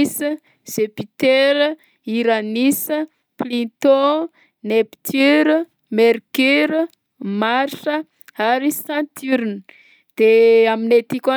Jupiter, Uranus, Pluton, Nepture, Mercure, Marsa ary Saturne. De aminay aty koa